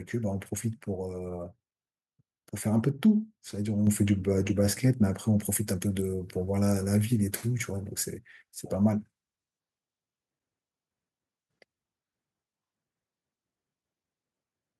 eux, bah, on profite pour, euh, pour faire un peu de tout. C'est-à-dire, on fait du, ba- du basket, mais après, on profite un peu de, pour voir la, la ville et tout, tu vois, donc c'est, c'est pas mal.